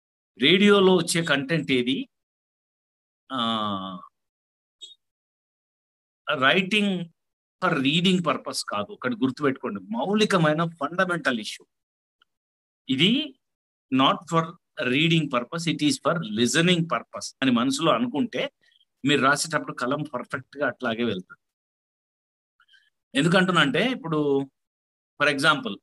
రేడియోలో వచ్చే కంటెంట్ ఏది ఆ రైటింగ్ ఫర్ రీడింగ్ పర్పస్ కాదు ఒకటి గుర్తుపెట్టుకోండి మౌలికమైన ఫండమెంటల్ ఇష్యూ ఇది not for reading purpose it is for listening purpose అని మనసులో అనుకుంటే మీరు రాసేటప్పుడు కలం పర్ఫెక్ట్ గా అట్లాగే వెళ్తుంది ఎందుకంటున్నంటే ఇప్పుడు ఫర్ ఎగ్జాంపుల్